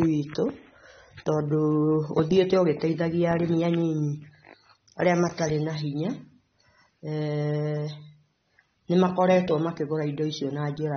witũ tondũ ũthiĩte ũgĩteithagia arĩmĩ a nini arĩa matarĩ na hinya eeh ,nĩmakoretwo makĩgũra indo icio na njĩra